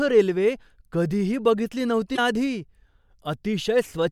Railway कधीही बघितली नव्हती याआधी! अतिशय स्वच्छ